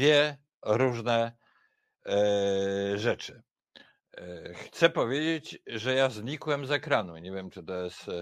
dwie różne e, rzeczy. Chcę powiedzieć, że ja znikłem z ekranu. Nie wiem, czy to jest,